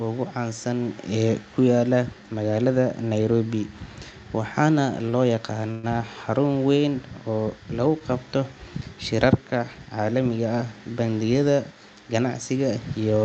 ugu cansan ee kuyala magalaada nairobi, waxana lo yaqana xarun weyn oo lagu qabto shirarka calimiga ah bangiyaada ganacsiga iyo